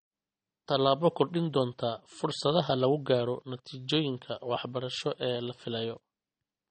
Tallaabo kordhin doonta fursadaha lagu gaaro natiijooyinka waxbarasho ee la filayo.